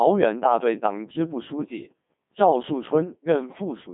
桃园大队党支部书记，赵树春任副书